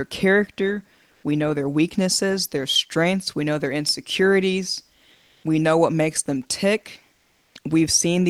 character, we know their weaknesses, their strengths, we know their insecurities, we know what makes them tick, We've seen